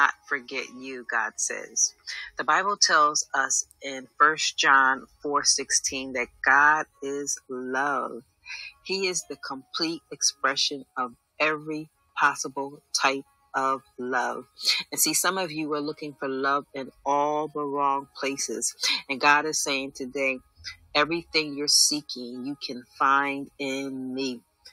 forget you, God says. The Bible tells us in 1 John 4 16 that God is love. He is the complete expression of every possible type of love. And see, some of you are looking for love in all the wrong places. And God is saying today, everything you're seeking, you can find in me.